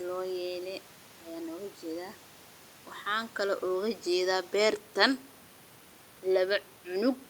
loyele ayan iga jedha waxan kale oo an oga jedha beertan lawa cunug